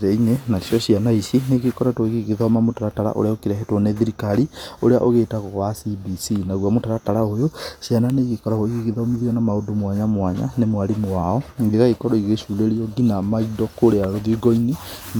rũrĩrĩ-inĩ, na cio ciana ici nĩ ĩgĩkoretwo ĩgĩgĩthoma mũtaratara ũrĩa ũkĩrehetwo nĩ thirikari, ũrĩa ũgĩtagwo wa CBC nagũo mũtaratara ũyu, ciana nĩ ĩgĩkoragwo ĩgĩthomithio na maũndũ mwanya mwanya, nĩ mwarimũ wao, ĩgagĩkorwo ĩgĩcurĩrio nginya maindo kũrĩa rũthingo-inĩ,